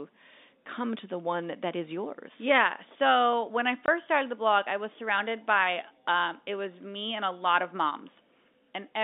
come to the one that is yours? Yeah. So when I first started the blog, I was surrounded by um, it was me and a lot of moms, and